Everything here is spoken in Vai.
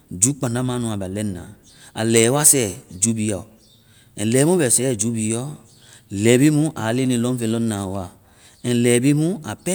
ju kpaŋda ma nu a bɛ a lɛŋna. A lɛɛ wa sɛ ju be ɔ. Lɛɛ mu bɛ ju biiɔ, lɛɛ bi mu a leŋnui lɔŋfeŋ lɔŋna a ɔ wa. Ɛŋ lɛɛ bi mu a pɛ,